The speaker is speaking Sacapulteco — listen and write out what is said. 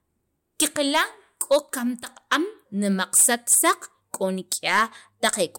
qiqilan k'o kem taq am nemaq satsaq k'o nik'yaj taq e